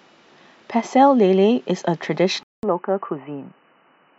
Pecel Lele is a Traditional Local Cuisine